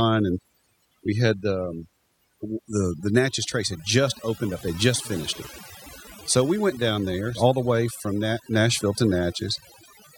and we had um, the, the Natchez Trace had just opened up. They just finished it. So we went down there all the way from Nashville to Natchez